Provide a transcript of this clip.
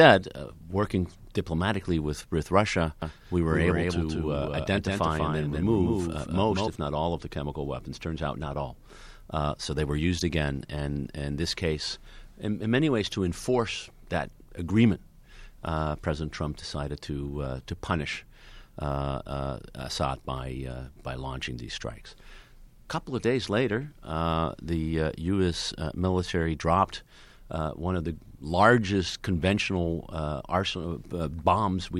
instead, uh, working diplomatically with, with Russia, we were able to uh, identify and then remove uh, most, if not all, of the chemical weapons. Turns out, not all. Uh, so they were used again, and in this case, in, in, many ways, to enforce that agreement, uh, President Trump decided to uh, to punish Assad by by launching these strikes. A couple of days later, the U.S. military dropped uh, one of the largest conventional uh, arsenal uh, bombs we